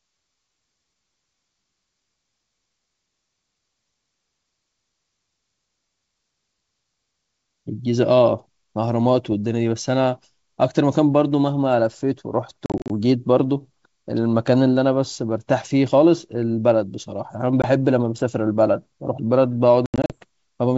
الجيزه اه اهرامات والدنيا دي بس انا اكتر مكان برضو مهما لفيت ورحت وجيت برضو المكان اللي انا بس برتاح فيه خالص البلد بصراحه انا بحب لما بسافر البلد بروح البلد بقعد هناك ببقى